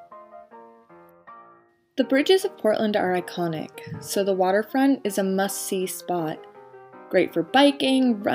The bridges of Portland are iconic, so the waterfront is a must see spot. Great for biking,